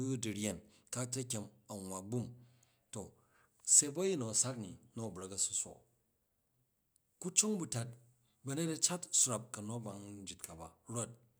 du̱wyen, ka ta̱kyem an nwaa gbum to se bu̱ a̱yin nu a sak ni nu a̱nat a̱ su sook. Ku cong bu̱ tat ba̱nyet a̱ cat swrap ka̱nu a̱gbang njit ka ba, rot